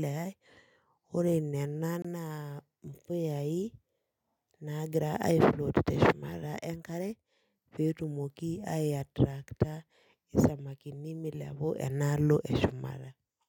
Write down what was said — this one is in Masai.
loileyai. Ore nena naa mpuyai nagira aaii float teshumata enkare petumoki aii attracta isamikini milepu enalo eshumata.